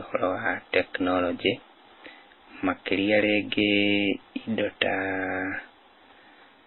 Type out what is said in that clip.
ũhoro wa tekinoronjĩ, makĩria rĩngĩ indo ta